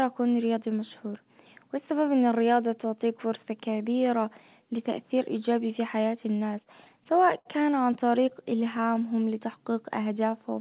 اكون رياضي مشهور والسبب ان الرياضة تعطيك فرصة كبيرة بتأثير ايجابي في حياة الناس. سواء كان عن طريق الهامهم لتحقيق اهدافهم.